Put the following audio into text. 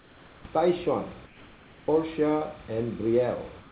Tyquan Portia and Brielle